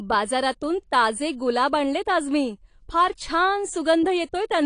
बाजारातून ताजे गुलाब आणलेत आज मी. फार छान सुगंध येतोय